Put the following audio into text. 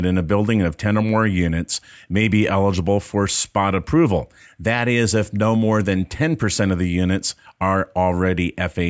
in a building of 10 or more units may be eligible for spot approval. That is, if no more than 10% of the units are already FHA